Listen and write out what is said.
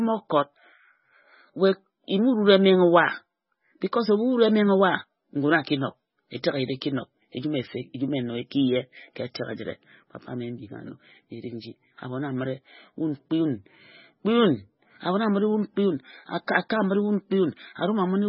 okot, we yim wut e menghe wa bicos ebhu wut e menghe na ngun a ki nob, etek ejire e ki nob, ejum eno e ki ye ka etok ejire. Papa mme mbing wa na erik nji. Abhon amire wun kpii wun, wun kpii wun. Akae amire wun kpii wun. Arum amire